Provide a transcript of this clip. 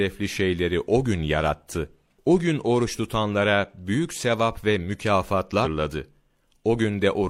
şerefli şeyleri o gün yarattı. O gün oruç tutanlara büyük sevap ve mükafatlar hazırladı. O gün de